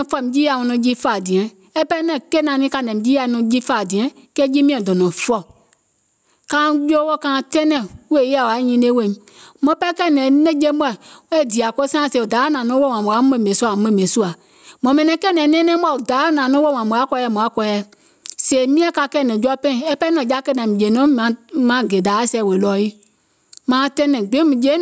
nɔŋ fɔ̀ mìŋ jiiyȧa nɔŋ ke jiifȧa diɛŋ, e pɛɛ nɔ̀ŋ kènaŋ niŋ kȧìŋ nɛ mìŋ jiiyȧ nìŋ jiifȧa diɛŋ ke jii miɛ̀ŋ dònȧŋ fɔ̀, kauŋ joowò kauŋ tɛnɛ̀ŋ wèè e yèɛ wò yaȧ nyinie weèim, maŋ pɛɛ kɛ̀ɛ̀nɛ̀ŋ e nɛ̀ŋje mɔ̀ɛ̀ e dìȧ ke saaŋ sèè dayȧ nȧaŋ nɔŋ woò wȧȧŋ wò yȧùm ɓèmè sùȧ wò yàùm ɓèmè sùȧ, mȧŋ ɓɛ̀nɛ̀ŋ kɛ̀ɛ̀nɛ̀ŋ nɛɛnɛŋ mɔ̀ɛ̀ dayȧ nȧaŋ nɔŋ woò wȧȧŋ mùŋ yaȧ kɔɔyɛ mùŋ yaȧ kɔɔyɛ, sèè miȧŋ ka kɛ̀ɛ̀nɛ̀ŋ jɔɔpaìŋ, e pɛɛ nɔ̀ŋ ja kènȧŋ mìŋ jè nɔŋ mìŋ naŋ gè dayȧ sɛ̀ wèè ɗɔɔ yii, mauŋ tɛnɛ̀ŋ gbiŋ jèiŋ